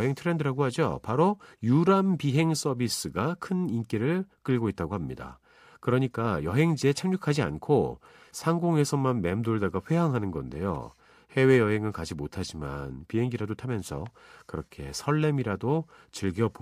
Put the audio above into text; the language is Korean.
여행 트렌드라고 하죠. 바로 유람 비행 서비스가 큰 인기를 끌고 있다고 합니다. 그러니까 여행지에 착륙하지 않고 상공에서만 맴돌다가 회항하는 건데요. 해외여행은 가지 못하지만 비행기라도 타면서 그렇게 설렘이라도 즐겨보자는